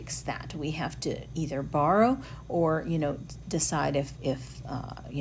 that. We have to either borrow or, you know, decide if, if uh, you